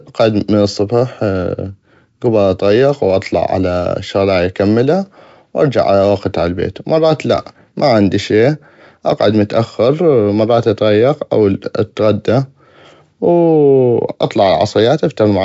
اقعد من الصبح كبل اتغيق واطع على شغلاي اكملى وارجع على وقت على البيت ومرات لا ما عندي شي اقعد متاخر مرات اتغيق او اتغدا واطلع العصغيات افتر مع